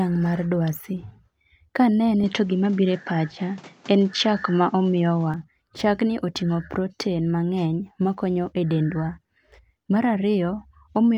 thiang' mar dwasi, ka anene to gimabiro e pacha en chak ma omiyowa , chagni otingo' protein mange'ny makonyo e dendwa, mar ariyo omiyowa